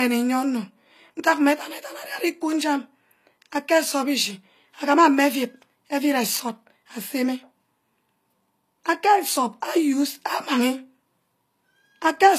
dene iyeah owr, ntack mmeh adadam ariku njam ake nsup ishi agama mmeh euid, euid esirt aseme, atte nsup are use amagi ake